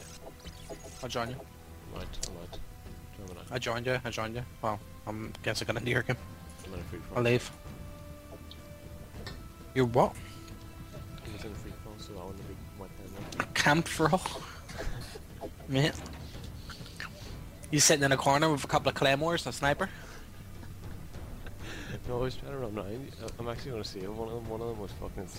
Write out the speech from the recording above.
I'll join you. I right. I joined you, I joined you. Well, I'm guess I'm gonna near him. I'm in a free fall. I'll leave. you what? i in a free fall, so I wanna be Camp for all? Mate. You sitting in a corner with a couple of claymores and a sniper? no, I trying to run around. I'm actually gonna save one of them. One of them was fucking